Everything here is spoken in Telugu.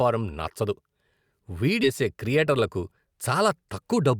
నచ్చదు. వీడియోలను తయారుచేసే క్రియేటర్లకు చాలా తక్కువ